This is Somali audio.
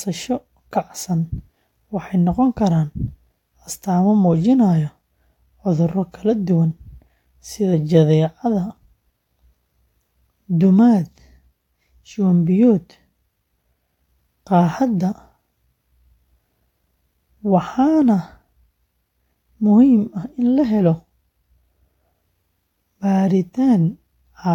neefsasho kacsan waxay noqon karaan astaamo muujinaya cudurro kala duwan sida jadeecada, duumada, shuban-biyoodka, qaaxada, waxaana muhiim ah in la helo baadhitaan